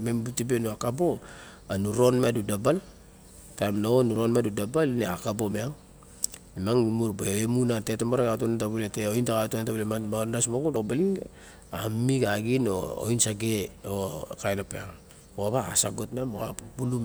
mi butibe nu a kabo, a nu ronmiang du dabol. Taim na hoh a nuron miang du dabal ine a nu a kobo miang. Miang imu mu ra ba emu nan tet tomare na xa yiot ta va u nan ta vale miang tawadas mon miang a mini xa axien o oin sa ge o kain o piang, moxawa a asa got miang moxa pupula